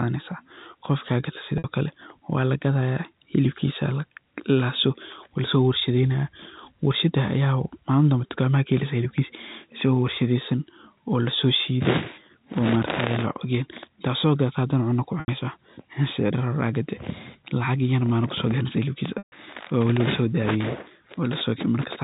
soqathaneysaa, qofki sogate sitho kalee walagathayaa, hibkisaa waa lasowarshadheynayaa, warshaas ayaa maliin danbee tukamahaa ayaa kaheleysaa hilibkis isago warshadeysaan o lasoshidee,o markas laogeen intaa sogadhato ayaa cunaa kucuneysaa, neshi yareed o maliin horee aad gadee lacaag yaan mana kusobixiinin, balsee hilibkisaa waba lasodathiyawa markas